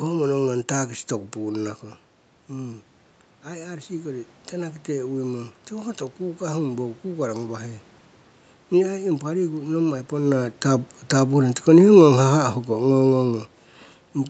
ho mono ngong tax toku punna kong, irc kori tanakite uwimong tiko hoko toku kukah ngung woko kukaro ngawahe. Nii ai impa riku nommai ponna tapuring tiko niho hoko ngong haha' hoko ngo ngo ngong